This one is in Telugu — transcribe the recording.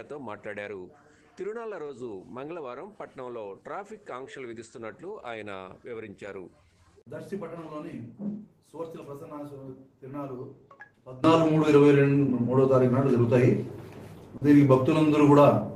మాట్లాడారు తిరునాళ్ల రోజు మంగళవారం పట్టణంలో ట్రాఫిక్ ఆంక్షలు విధిస్తున్నట్లు ఆయన వివరించారు దర్శి పట్టణంలోని సువర్చన ప్రసన్న తిరునాలు పద్నాలుగు మూడు ఇరవై రెండు మూడో తారీఖు నాడు జరుగుతాయి దీనికి భక్తులందరూ కూడా